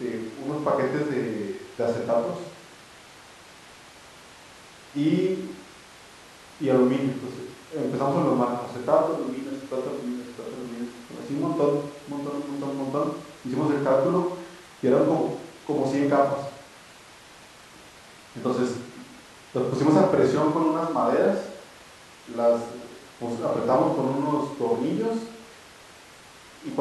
unos paquetes de, de acetatos y, y aluminio. Entonces empezamos a armar acetato, aluminio, acetato, aluminio, acetato, aluminio, acetato, así un montón, un montón, un montón, un montón. Hicimos el cálculo y eran como, como 100 capas. Entonces, Los pusimos a presión con unas maderas, las eh, pus- apretamos con unos tornillos y